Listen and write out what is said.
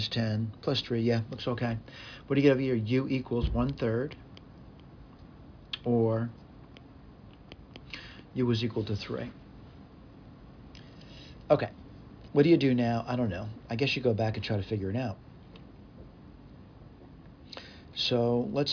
10. Plus 3, yeah, looks okay. What do you get over here? u equals 1 third. Or u is equal to 3. Okay. What do you do now? I don't know. I guess you go back and try to figure it out. So let's